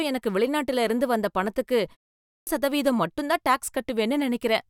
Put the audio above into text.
எனக்கு வெளிநாட்டுல இருந்து வந்த பணத்துக்கு சதவீதம் மட்டும்தான் டாக்ஸ் கட்டுவேன்னு நினைக்கிறேன்.